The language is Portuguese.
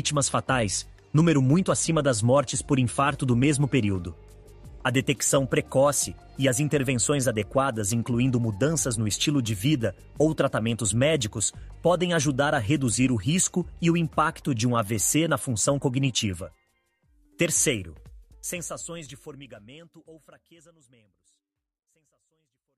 vítimas fatais, número muito acima das mortes por infarto do mesmo período. A detecção precoce e as intervenções adequadas, incluindo mudanças no estilo de vida ou tratamentos médicos, podem ajudar a reduzir o risco e o impacto de um AVC na função cognitiva. Terceiro, sensações de formigamento ou fraqueza nos membros. Sensações de